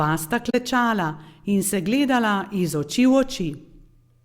sta klečala in se gledala iz oči v oči.